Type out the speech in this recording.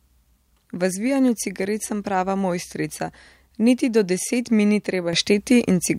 V zvijanju cigaret sem prava mojstrica, niti do deset mi ni treba šteti in